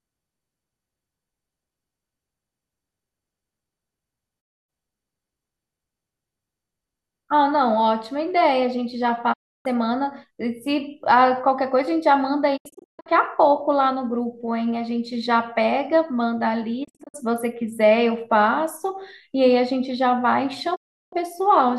Ah, não, ótima ideia. A gente já faz semana. E se ah, qualquer coisa, a gente já manda isso daqui a pouco lá no grupo, hein? A gente já pega, manda a lista. Se você quiser, eu faço. E aí a gente já vai chamando pessoal. A